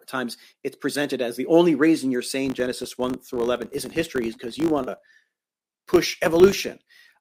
times it's presented as the only reason you're saying Genesis 1 through 11 isn't history is because you want to push evolution.